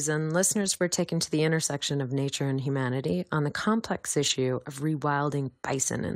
season, listeners were taken to the intersection of nature and humanity on the complex issue of rewilding bison in